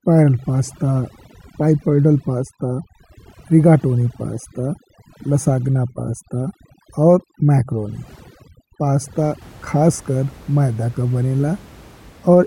Spiral pasta, pappardelle pasta, rigatoni pasta, lasagna pasta और macaroni. Pasta खासकर मैदा का बनेला और